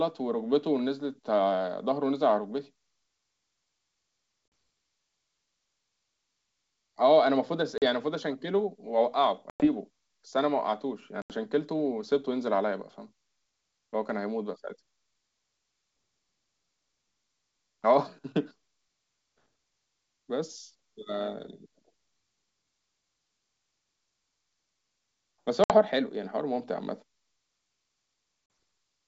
غلط وركبته نزلت آه، ظهره نزل على ركبتي اه انا المفروض أس... يعني المفروض اشنكله واوقعه اسيبه بس انا ما وقعتوش يعني شنكلته وسبته ينزل عليا بقى فاهم هو كان هيموت بقى ساعتها اه بس آه، بس هو الحوار حلو يعني حوار ممتع عامة